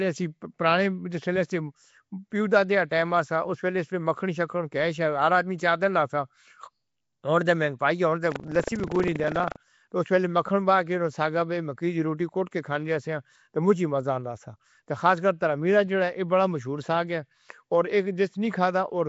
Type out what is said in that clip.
کئی لوگاں کوں وی لوکاں وی کھانی ہے، کھانی ہے، وڈا مزا آ دے تے خاص کر ایہ ترمیرے ساگ ہے اِسکو کھانی ہے یا منگ دی کرو تاں وڈا مزا، اندر تے وڈی تے کھانی ہے اِنکو تاں خاص کر۔ خاص کر پِچھوڑا لوکجَن وڈے پریشان کر دِیا